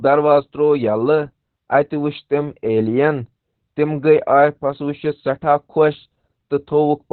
خٲطرٕ حٲران۔ تِم چھِ أمِس أکِس روشن خیٲلی سفرَس پٮ۪ٹھ نِوان، تہٕ أمِس چھِ پننٮ۪ن زٲژن درمیان رٲبطٕچ پیچیدٕگی ہیٚچھناوان۔ ٲخٕرکار چُھ سُہٕ تمن سٕتۍ روزنُک انتخاب کران، تہٕ علم تہٕ تفہیم کہِ